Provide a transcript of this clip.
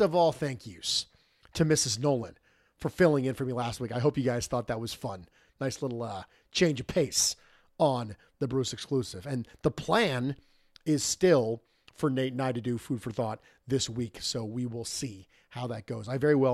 of all thank yous to Mrs. Nolan for filling in for me last week. I hope you guys thought that was fun. Nice little uh, change of pace on the Bruce exclusive. And the plan is still for Nate and I to do food for thought this week. So we will see how that goes. I very well